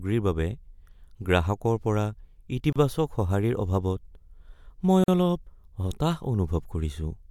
বাবে গ্ৰাহকৰ পৰা ইতিবাচক সঁহাৰিৰ অভাৱত মই অলপ হতাশ অনুভৱ কৰিছো।